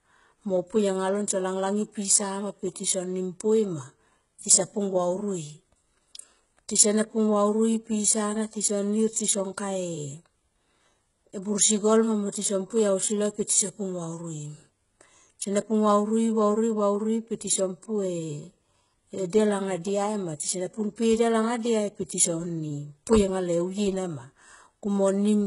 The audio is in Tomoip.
mo poi anga lon lang langi pisa ma pe tisoni mpoi ma tisan pu vauri i tisane vauri i pisan na tison nir tison ka e bur sigol ma mo tison poi ausi loi pe tison pu vauri i tsene pu vauri i vauri i vauri i pe tison po e delanga diai ma tisan mpu del anga dilai petison nin polanga le vue nama ku mo nim